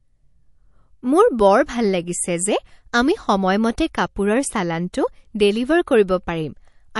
মোৰ বৰ ভাল লাগিছে যে আমি সময়মতে কাপোৰৰ চালানটো ডেলিভাৰ কৰিব পাৰিম